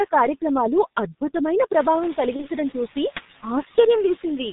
కార్యక్రమాలు అద్భుతమైన ప్రభావం కలిగించటం చూసి ఆశ్చర్యం వేసింది.